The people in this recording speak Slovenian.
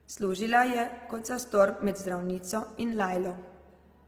Služila je kot zastor med zdravnico in Lajlo.